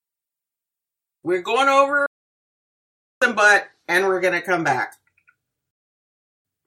We're going over, some butt, and we're going to come back.